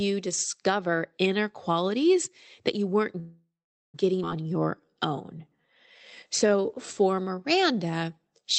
you discover inner qualities that you weren't getting on your own. So for Miranda, she